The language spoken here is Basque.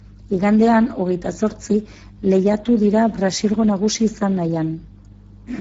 Igandean, hogeita zortzi, lehiatu dira Brasilgo nagusi izan nahian.